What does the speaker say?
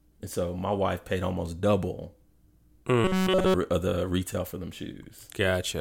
and so my wife paid almost double mm. of, the, of the retail for them shoes gotcha